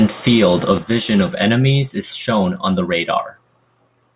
field of vision of enemies is shown on the radar.